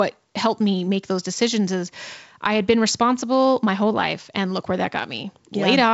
what helped me make those decisions is I had been responsible my whole life and look where that got me. Yeah. Laid